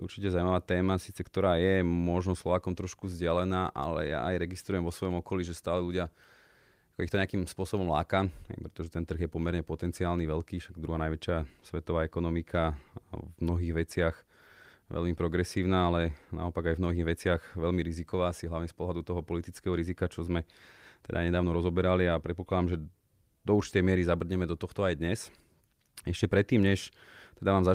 určite zaujímavá téma, síce ktorá je možno Slovákom trošku vzdialená, ale ja aj registrujem vo svojom okolí, že stále ľudia ich to nejakým spôsobom láka, pretože ten trh je pomerne potenciálny veľký, však druhá najväčšia svetová ekonomika v mnohých veciach veľmi progresívna, ale naopak aj v mnohých veciach veľmi riziková, si hlavne z pohľadu toho politického rizika, čo sme teda nedávno rozoberali a predpokladám, že do určitej miery zabrdneme do tohto aj dnes. Ešte predtým, než teda vám